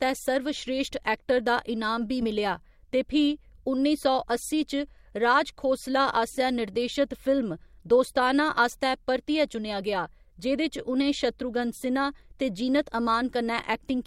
सर्वस्रेश्ठ ऐक्टर दा इनाम बी मिलेआ ते फ्ही उन्नी सौ अस्सी च राज खोसला आसेआ निर्देशत फिल्म दोस्ताना आस्तै परतियै चुनेआ गेआ, जेह्‌‌‌दे च उ'नें शत्रुघ्न सिन्हा ते जीनत अमान कन्नै ऐक्टिंग